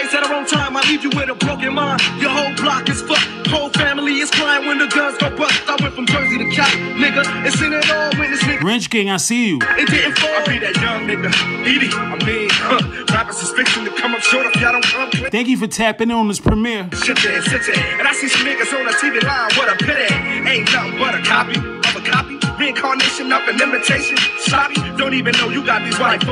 place at the wrong time. I leave you with a broken mind. Your whole block is fucked. Whole family is crying when the guns go bust. I went from Jersey to Cali, nigga. And seen it all with this nigga. Wrench King, I see you. It didn't fall. I be that young nigga. Edie, I mean, huh. Rappers is fixing to come up short if y'all don't come quick. Thank you for tapping in on this premiere. Shit there, shit there. And I see some niggas on the TV line. What a pity. Ain't nothing but a copy of a copy. Reincarnation up an imitation. Sloppy, don't even know you got these white